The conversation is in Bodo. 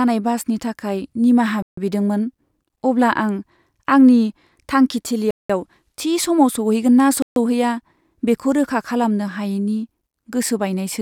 जानाय बासनि थाखाय निमाहा बिदोंमोन, अब्ला आं आंनि थांखिथिलियाव थि समाव सौहैगोन ना सौहैआ, बेखौ रोखा खालामनो हायैनि गोसो बायनायसै।